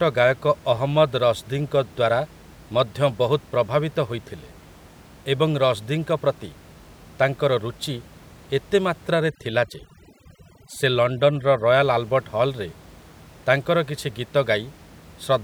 ଗାୟକ ଅହମ୍ମଦ୍ ରଶ୍‌ଦୀଙ୍କ ଦ୍ୱାରା ମଧ୍ୟ ବହୁତ ପ୍ରଭାବିତ ହୋଇଥିଲେ ଏବଂ ରଶ୍‌ଦୀଙ୍କ ପ୍ରତି ତାଙ୍କର ରୁଚି ଏତେ ମାତ୍ରାରେ ଥିଲା ଯେ ସେ ଲଣ୍ଡନର ରୟାଲ୍ ଆଲବର୍ଟ ହଲ୍‌ରେ ତାଙ୍କର କିଛି ଗୀତ ଗାଇ